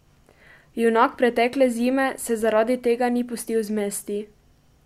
Junak pretekle zime se zaradi tega ni pustil zmesti.